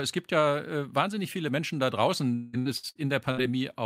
Es gibt ja äh, wahnsinnig viele Menschen da draußen, denen es in der Pandemie